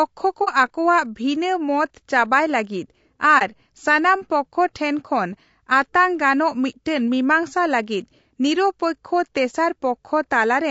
ᱯᱚᱠᱠᱷᱚ ᱠᱚ ᱟᱠᱚᱣᱟᱜ ᱵᱷᱤᱱᱟᱹ ᱢᱚᱛ ᱪᱟᱵᱟᱭ ᱞᱟᱹᱜᱤᱫ ᱟᱨ ᱥᱟᱱᱟᱢ ᱯᱚᱠᱠᱷᱚ ᱴᱷᱮᱱ ᱠᱷᱚᱱ ᱟᱛᱟᱝ ᱜᱟᱱᱚᱜ ᱢᱤᱫᱴᱟᱝ ᱢᱤᱢᱟᱝᱥᱟ ᱞᱟᱹᱜᱤᱫ ᱱᱤᱨᱚᱯᱮᱠᱠᱷᱚ ᱛᱮᱥᱟᱨ ᱯᱚᱠᱠᱷᱚ ᱛᱟᱞᱟ